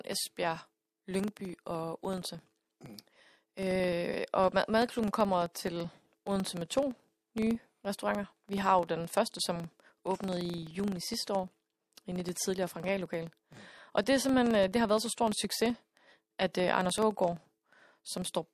Esbjerg, Lyngby og Odense. Mm. Øh, og mad- madklubben kommer til Odense med to nye restauranter. Vi har jo den første, som åbnede i juni sidste år, inde i det tidligere frankal lokale mm. Og det, er simpelthen, øh, det har været så stor en succes, at uh, Anders Aargaard, som står